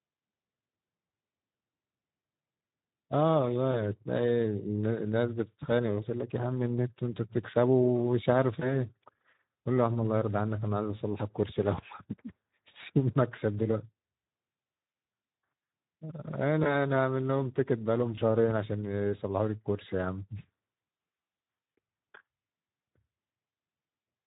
اه والله تلاقي الن- الناس بتتخانق وتقول لك يا عم النت وانتوا بتكسبوا ومش عارف ايه قول له يا عم الله يرضى عنك انا عايز اصلح الكرسي لو سيب مكسب دلوقتي انا انا عامل لهم تيكت بقالهم شهرين عشان يصلحوا لي الكرسي يا عم